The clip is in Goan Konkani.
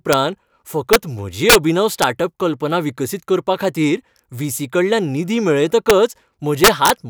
उपरांत फकत म्हजी अभिनव स्टार्ट अप कल्पना विकसीत करपाखातीर व्ही. सी.कडल्यान निधी मेळयतकच म्हजे हात